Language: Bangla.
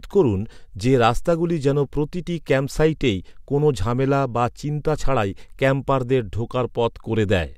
করুন যে, রাস্তাগুলি যেন প্রতিটি ক্যাম্পসাইটেই, কোনো ঝামেলা বা চিন্তা ছাড়াই ক্যাম্পারদের ঢোকার পথ করে দেয়।